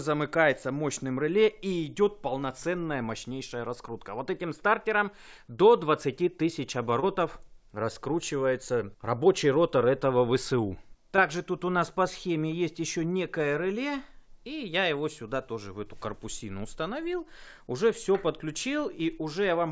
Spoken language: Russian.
замыкается мощным реле и идет полноценная мощнейшая раскрутка. Вот этим стартером до 20 тысяч оборотов раскручивается рабочий ротор этого ВСУ. Также тут у нас по схеме есть еще некое реле, и я его сюда тоже, в эту корпусину установил, уже все подключил, и уже я вам